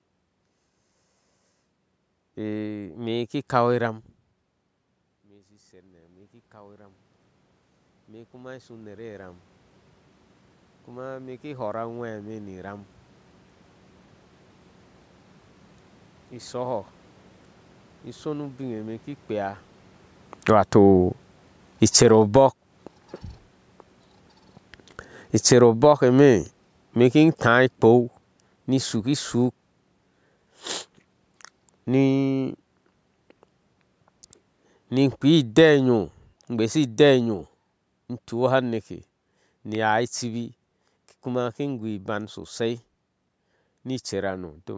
ime iki kau iram ime. shi sene ime iki kau iram me. kuma ishu unere iram. ime kuma ikin hor aŋweme ni iram isoho insonu ubige eme ikin kpiia wato i cher obok. icher obok eme ime iki taah ekpou ni isukisuk ni kpii i deh e nyɔɔ in shesi idee nyoh ni ntuha aneke ni imeaai ichibi kuma kin goh uban sosai ni ichedr hano